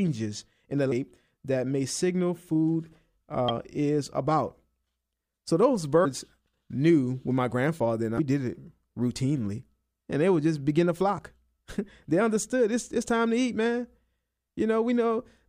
changes in the landscape that may signal food uh, is about. So those birds knew when my grandfather and did it routinely, and they would just begin to flock. they understood it's it's time to eat, man. You know, we know